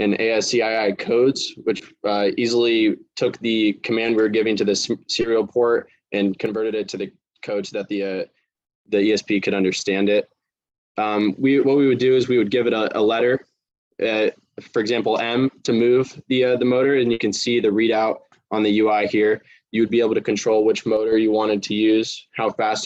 and ASCII codes, which uh, easily took the command we were giving to the serial port and converted it to the code so that the, uh, the ESP could understand it. Um, we, what we would do is we would give it a, a letter, uh, for example, M to move the, uh, the motor, and you can see the readout on the UI here. You would be able to control which motor you wanted to use, how fast